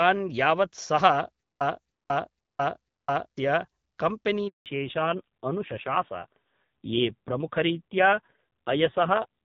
यावत् सः कम्पेनीविशेषान् अनुशशास, ये प्रमुखरीत्या अयसः,